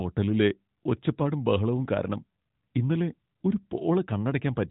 ഹോട്ടലിലെ ഒച്ചപ്പാടും ബഹളവും കാരണം ഇന്നലെ ഒരു പോള കണ്ണടയ്ക്കാൻ